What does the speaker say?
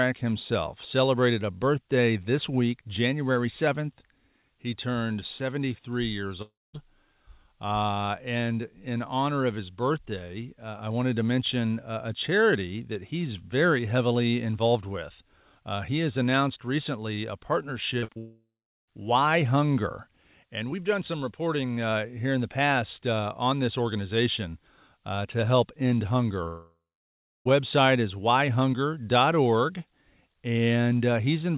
himself, celebrated a birthday this week, January 7th. He turned 73 years Uh, and in honor of his birthday, uh, I wanted to mention a charity that he's very heavily involved with. Uh, he has announced recently a partnership Why Hunger. And we've done some reporting uh, here in the past uh, on this organization uh, to help end hunger. website is whyhunger.org, and uh, he's